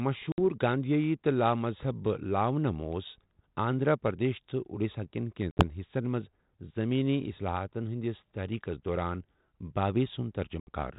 مشہوٗر گاندھیائی تہٕ لامَزہب لاونم اوس آندھرا پردیش تہٕ اٗڈیسا كین كینژن حِصن منز زٔمینی اصلاحاتن ہندِس تٔحریٖکَس دوران بھاوے سٗند ترجمہٕ كار ۔